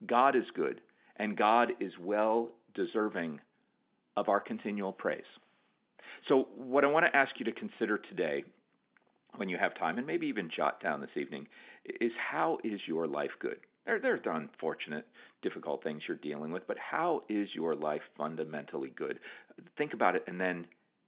God is good, and God is well deserving of our continual praise. So, what I want to ask you to consider today, when you have time, and maybe even jot down this evening, is how is your life good? There, there are unfortunate, difficult things you're dealing with, but how is your life fundamentally good? Think about it and then